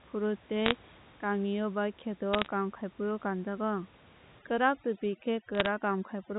murwkfru tei kami o ba kheto o kaam khaifru kanjago. Kwrak tupi khe kwrak kaam khaifru